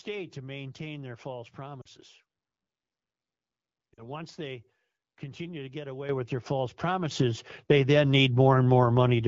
state to maintain their false promises. And once they continue to get away with their false promises, they then need more and more money to